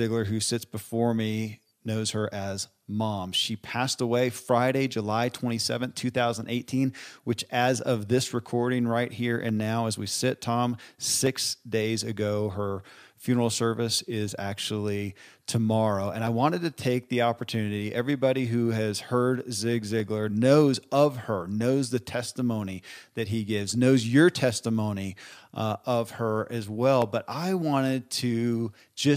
Ziglar, who sits before me, knows her as mom. She passed away Friday, July 27, 2018, which, as of this recording right here and now, as we sit, Tom, six days ago, her funeral service is actually tomorrow. And I wanted to take the opportunity. Everybody who has heard Zig Ziglar knows of her, knows the testimony that he gives, knows your testimony uh, of her as well. But I wanted to just